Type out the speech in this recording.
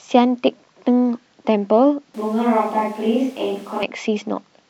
Sian Teck Tng Temple Bunga Rampai Place and Connexis North